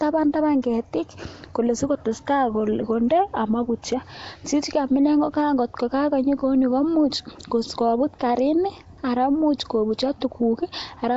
taban taban ketiik kole sikotestai konde amaputio. Kiit nekamilan, kot ko kakonyi kouni komuch koput kariini anan imuch koukcho tuguk amun